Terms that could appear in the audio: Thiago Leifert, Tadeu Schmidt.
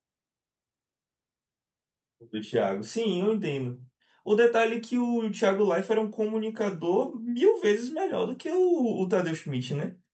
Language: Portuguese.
do Thiago. Sim, eu entendo. O detalhe é que o Thiago Leifert era um comunicador mil vezes melhor do que o, o Tadeu Schmidt, né?